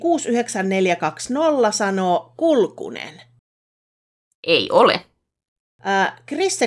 Peppi69420 sanoo kulkunen. Ei ole.